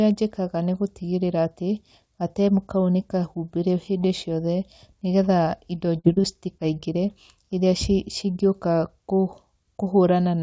ũrĩa njĩkaga nĩ gũtigĩrĩra atĩ, gatemu kau nĩ kahumbire hĩndĩ ciothe, nĩ getha indo njũru citikaingĩre irĩa cingĩũka kũhũrana